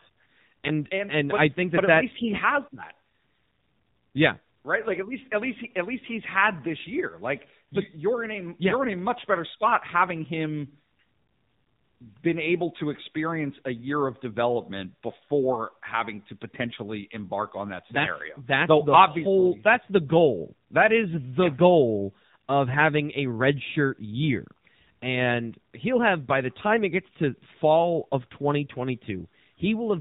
Is. And and, and but, I think that but at that, least he has that. Yeah, right? Like at least at least he, at least he's had this year. Like but, you, are in a yeah. you're in a much better spot having him been able to experience a year of development before having to potentially embark on that scenario. That's, that's Though the obviously, whole, that's the goal. That is the yeah. goal of having a redshirt year. And he'll have by the time it gets to fall of 2022, he will have